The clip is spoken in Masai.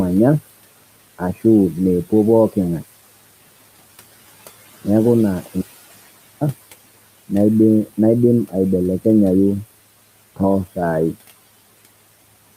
neemanyaa ashuu nepoo pooki ng'aai. Neeku naa naiidiim aibelekenye toosai.